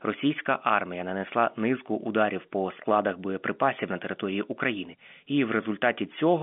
російська армія нанесла низку ударів по складах боєприпасів на території України, і в результаті цього,